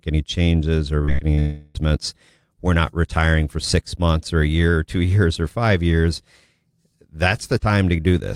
any changes or make any adjustments. We're not retiring for six months or a year or two years or five years. That's the time to do this.